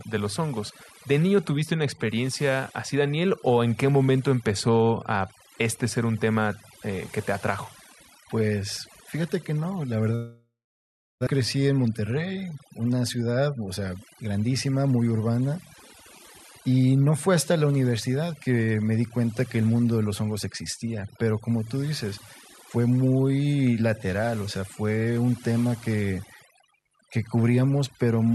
de, los hongos. ¿De niño tuviste una experiencia así, Daniel, o en qué momento empezó a este ser un tema que te atrajo? Pues fíjate que no, la verdad, crecí en Monterrey, una ciudad, o sea, grandísima, muy urbana, y no fue hasta la universidad que me di cuenta que el mundo de los hongos existía, pero como tú dices, fue muy lateral, o sea, fue un tema que, que cubríamos, pero